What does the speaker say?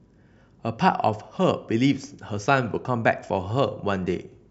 a part of her believes her son will come back for her one day